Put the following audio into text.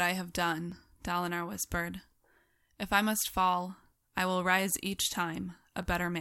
I have done, Dalinar whispered. If I must fall, I will rise each time, a better